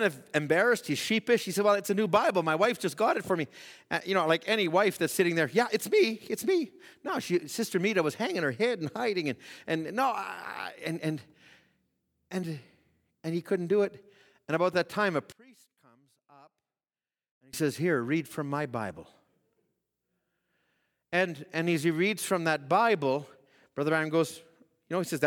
of embarrassed. He's sheepish. He said, Well, it's a new Bible. My wife just got it for me. Uh, you know, like any wife that's sitting there, Yeah, it's me. It's me. No, she, Sister Meda was hanging her head and hiding. And, and no, uh, and, and, and, and he couldn't do it. And about that time, a priest comes up and he says, Here, read from my Bible. And, and as he reads from that Bible, Brother Branham goes, You know, he says,